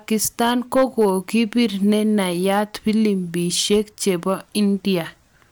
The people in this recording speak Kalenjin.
Pakistan kokipir ne nayaat filimbishek chepo India